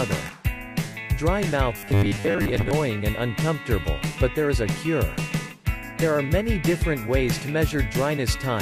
Dry mouth can be very annoying and uncomfortable, but there is a cure. There are many different ways to measure dryness time